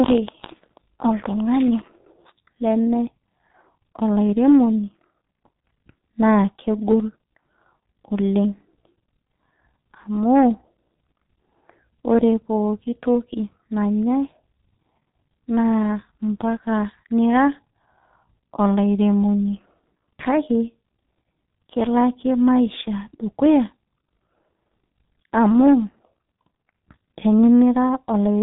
Ore oltung'ani leme olairemoni, naa kegol oleng. Amu, ore pooki toki nanyai, naa mpaka nira olairemoni. Kake, kelo ake maisha dukuya amu, tenimira